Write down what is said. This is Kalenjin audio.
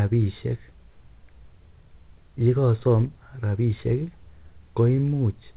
rabishek ye kosom rabishek koimuch